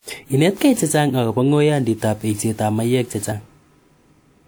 Inetkei che chang' akopa ng'oiyantiitap eisetap mayek che chang'